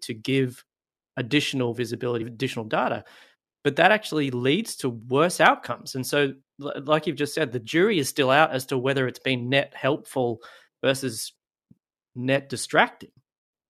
to give additional visibility of additional data but that actually leads to worse outcomes and so like you've just said the jury is still out as to whether it's been net helpful versus net distracting